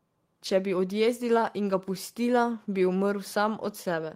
Če bi odjezdila in ga pustila, bi umrl sam od sebe.